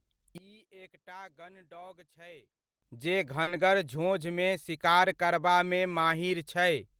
ई एकटा गनडॉग छै जे घनघर झोंझमे सिकार करबामे माहिर छै।